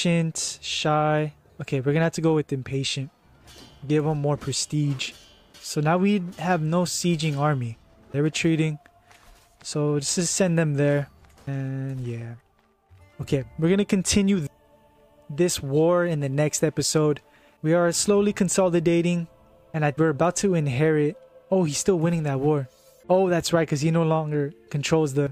patient, shy. Okay, we're going to have to go with impatient give them more prestige. So now we have no sieging army. They're retreating. So just send them there. And yeah. Okay, we're going to continue this war in the next episode. We are slowly consolidating. And we're about to inherit... Oh, he's still winning that war. Oh, that's right, because he no longer controls the,